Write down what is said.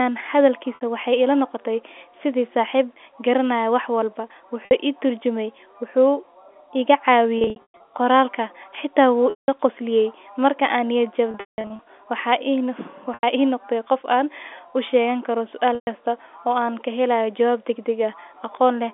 inaan hadalkiisa waxay ila noqotay. Sidee saaxib garanahay wax walba? Wuxuu igu turjumay? Wuxuu iga caawiyey qoraalka? Xitaa wuu qosliyey? Marka aan iyo jawab dareemo, waxa ihi nuq, waxa ihi noqday qof aan u sheegen karoo su'aal kasta oo aan ka heley jawaab degdegga aqoon leh.